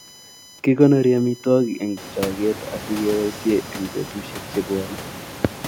Kikonori amitwogik eng choget asikeboisie eng betusiek chebwone